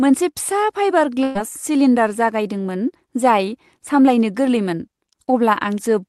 मोनसे फिसा fibre glass cylinder जागायदोंमोन जाय सामलायनो गोरलैमोन अब्ला आं जोबोद